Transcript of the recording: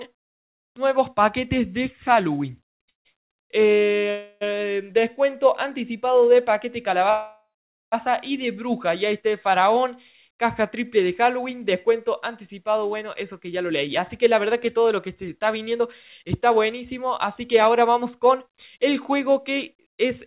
nuevos paquetes de Halloween. Eh, descuento anticipado de paquete calabaza y de bruja. Ya este faraón, caja triple de Halloween, descuento anticipado. Bueno, eso que ya lo leí. Así que la verdad que todo lo que está viniendo está buenísimo. Así que ahora vamos con el juego que es